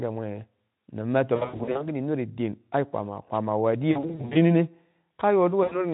mwe nin ma twabaku buniyangu kini niru diin ai kwama kwama we diyewu ku nwe nine, ka yodu we